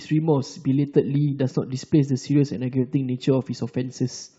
remorse belatedly does not displace the serious and aggravating nature of his offences